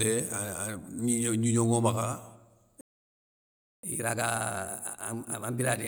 an gnigno gnigno ŋo makha, iraga an mbiradi,